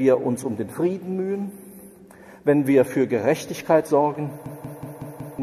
wir uns um den Frieden mühen, wenn wir für Gerechtigkeit sorgen